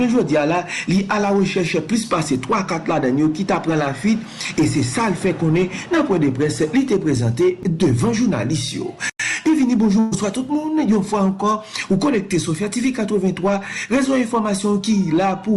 jodi a la, li a la rechèche plis pase 3-4 la dan yo ki tap pran la fit. E se sal fè konè, nan pre de pres, li te prezante devan jounalisyon. bonjou, bonsoit tout moun, yon fwa ankon ou konekte so Fiat TV 83 rezo informasyon ki la pou